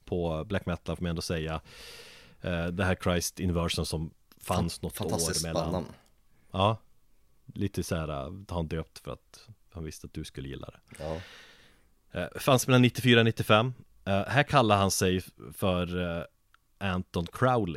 på black metal får man ändå säga. Eh, det här Christ Inversion som fanns något Fantastiskt år mellan. Namn. Ja, lite så här, han döpt för att han visste att du skulle gilla det. Ja. Eh, fanns mellan 94 och 95 Eh, här kallar han sig för uh, Anton Crowley,